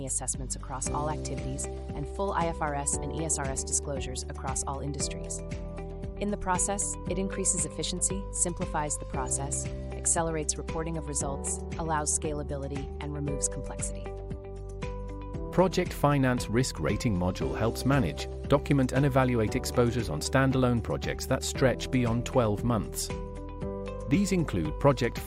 assessments across all activities and full IFRS and ESRS disclosures across all industries. In the process, it increases efficiency, simplifies the process, accelerates reporting of results, allows scalability, and removes complexity. Project Finance Risk Rating Module helps manage, document, and evaluate exposures on standalone projects that stretch beyond 12 months. These include project